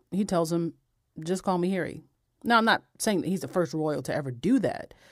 he tells them, just call me Harry. Now, I'm not saying that he's the first royal to ever do that,